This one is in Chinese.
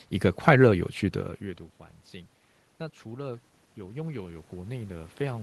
一个快乐有趣的阅读环境。那除了有拥有有国内的非常丰